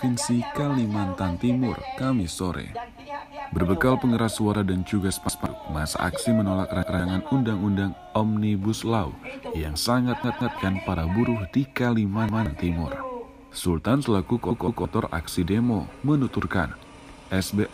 Provinsi Kalimantan Timur Kamis sore. Berbekal pengeras suara dan juga spanduk, masa aksi menolak rancangan Undang-Undang Omnibus Law yang sangat merugikan para buruh di Kalimantan Timur. Sultan selaku koordinator aksi demo menuturkan SBSI